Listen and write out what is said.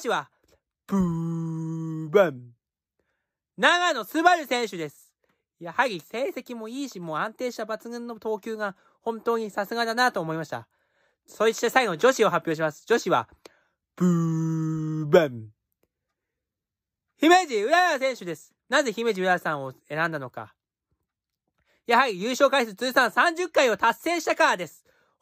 子は、ブーバン。長野すばる選手です。やはり成績もいいし、もう安定した抜群の投球が本当にさすがだなと思いました。そして最後女子を発表します。女子は、ブーバン。姫路浦和選手です。なぜ姫路浦和さんを選んだのか。やはり優勝回数通算30回を達成したからです。